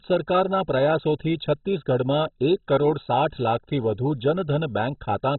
સરકારના પ્રયાસોથી છત્તીસગઢમાં એક કરોડ સાઇઠ લાખથી વધુ જનધન બેંક ખાતા